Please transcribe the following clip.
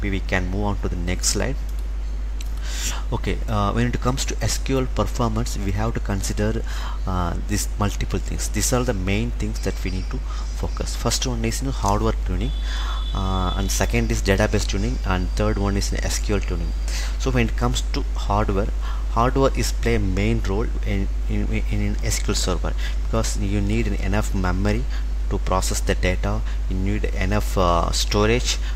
we can move on to the next slide okay uh, when it comes to SQL performance we have to consider uh, these multiple things these are the main things that we need to focus first one is you know, hardware tuning uh, and second is database tuning and third one is SQL tuning so when it comes to hardware hardware is play a main role in, in, in an SQL server because you need enough memory to process the data you need enough uh, storage